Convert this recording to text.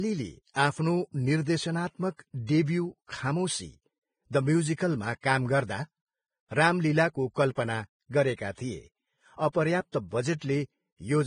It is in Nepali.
आफ्नो निर्देशनात्मक डेब्यू खामोसी, द म्युजिकलमा काम गर्दा राम लीलाको कल्पना गरेका थिए, अपर्याप्त बजेटले